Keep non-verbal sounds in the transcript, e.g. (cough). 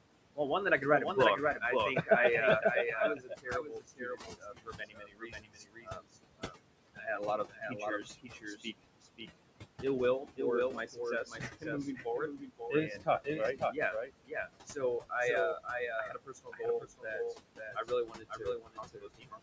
Well, one that I could write a book. I think I uh, (laughs) I was a terrible student uh, for many many reasons. Um, I had a lot of teachers speak ill will toward my success (laughs) moving forward. It and, is tough, right? Yeah. So I uh, I had a personal goal that I really wanted to conquer those demons